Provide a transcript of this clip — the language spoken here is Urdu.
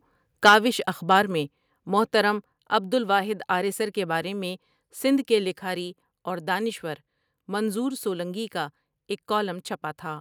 کاوش اخبار میں محترم عبدالواحد آریسر کے بارے میں سندھ کے لکھاری اور دانشور منظور سولنگی کا ایک کالم چھپا تھا